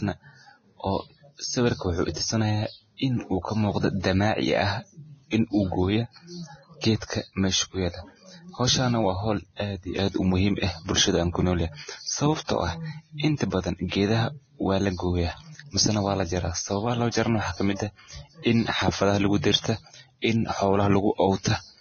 oo sawirka wuxuu itusinaso in uu ka muuqda damaacyo ah in uu gooya geedka meesh ku yala. Howshan waa hol aad iyo aad u muhiim ah bulshada aan ku nool yahe. Sababtoo ah inta badan geedaha waa la gooya, masana waa la jira sababa loo jarin wax ka mid ah in xafada lagu dirto, in xawla lagu oogta,